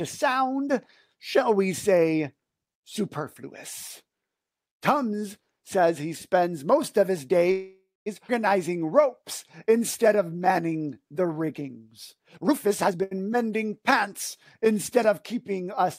to sound, shall we say, superfluous. Tums says he spends most of his days organizing ropes instead of manning the riggings. Rufus has been mending pants instead of keeping us